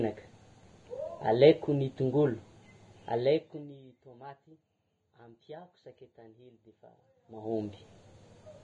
menaka, alaiko ny tongolo; alaiko ny tomaty, ampiako sakay tany hely defa mahômby.